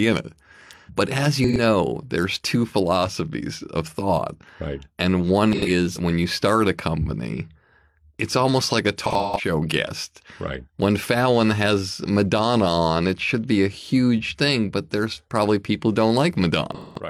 in it. But as you know, there's two philosophies of thought. Right. And one is when you start a company, it's almost like a talk show guest. Right. When Fallon has Madonna on, it should be a huge thing, but there's probably people don't like Madonna. Right.